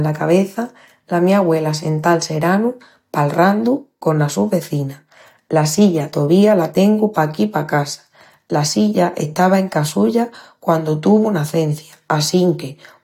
ala cabeça la mi agüela sentá al seranu palrandu conas sus vezinas. La silla tovía la tengu paquí pa casa. La silla estava encá suya quandu tuvu nacencia assinque,